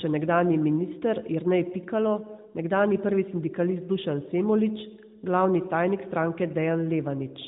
še nekdanji minister Jernej Pikalo, nekdanji prvi sindikalist Dušan Semolič, glavni tajnik stranke Dejan Levanič.